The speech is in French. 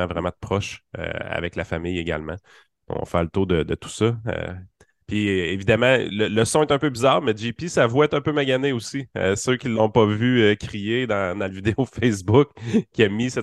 vraiment de proche euh, avec la famille également. On va faire le tour de, tout ça. Euh. puis évidemment, le, son est un peu bizarre, mais JP, sa voix est un peu maganée aussi. ceux qui ne l'ont pas vu crier dans, la vidéo Facebook qui a mis cette